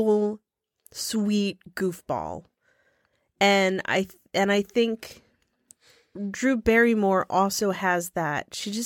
sweet goofball. And I and I think Drew Barrymore also has that. She